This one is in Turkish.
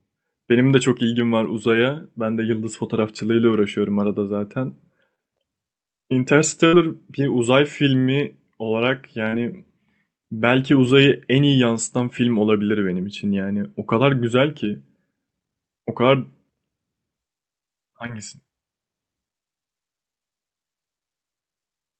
benim de çok ilgim var uzaya. Ben de yıldız fotoğrafçılığıyla uğraşıyorum arada zaten. Interstellar bir uzay filmi olarak yani belki uzayı en iyi yansıtan film olabilir benim için yani. O kadar güzel ki. O kadar hangisi?